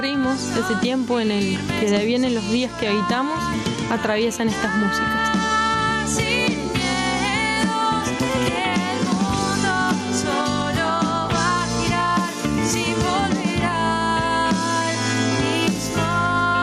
transcurrimos, ese tiempo en el que devienen los días que habitamos, atraviesan estas músicas.